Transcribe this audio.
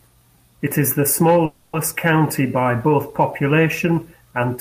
It is the smallest county by both population and